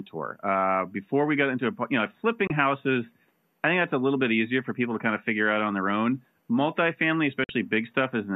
mentor uh, before we got into a, you know flipping houses. I think that's a little bit easier for people to kind of figure out on their own. Multifamily, especially big stuff, is an